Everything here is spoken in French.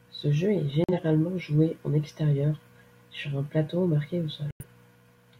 Ce jeu est généralement joué en extérieur, sur un plateau marqué au sol.